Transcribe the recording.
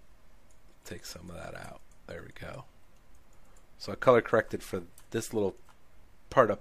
take some of that out. There we go. So I color corrected for this little part up